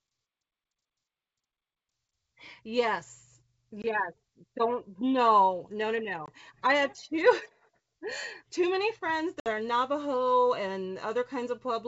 Yes. Yes. Don't. No. No. No. No. I have two. too many friends that are Navajo and other kinds of Pueblo